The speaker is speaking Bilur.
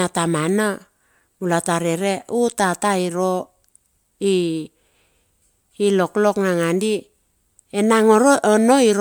tamana mula ta rere, ho tata irua i loklok nagadi, enang oro ono irua